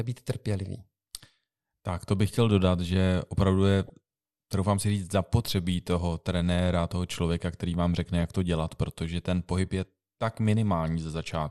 být trpělivý. Tak to bych chtěl dodat, že opravdu je troufám si říct, zapotřebí toho trenéra, toho člověka, který vám řekne, jak to dělat, protože ten pohyb je tak minimální ze začátku,